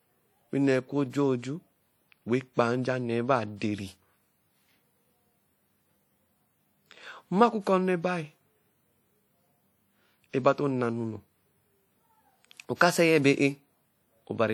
wɛ nɛɛ oku oju-oju, wɛ kpa-a nja nɛɛba adɛri. Mma-ku eka ɔnɛ bai ɛba to-o na-enunɔ?okasɛ yɛ bɛ e-e? Oban